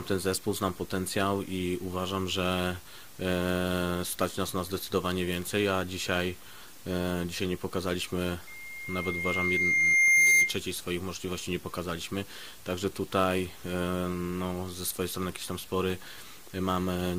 ten zespół, znam potencjał i uważam, że e, stać nas na zdecydowanie więcej, a dzisiaj E, dzisiaj nie pokazaliśmy, nawet uważam, jednej, trzeciej swoich możliwości nie pokazaliśmy. Także tutaj e, no, ze swojej strony jakieś tam spory mamy